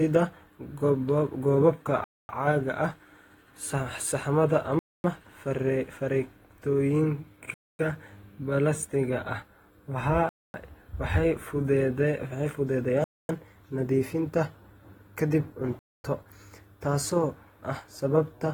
sida koobabka caaga ah, saxamada, ama fargeetooyinka balaastigga ah waxay fududeeyaan nadiifinta kadib cunto, taasoo ah sababta